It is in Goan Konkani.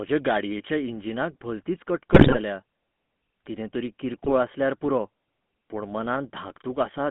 म्हजे गाडयेच्या इंजिनाक भलतीच कटकट जाल्या. कितें तरी किरकोळ आसल्यार पुरो, पूण मनांत धाकधूक आसाच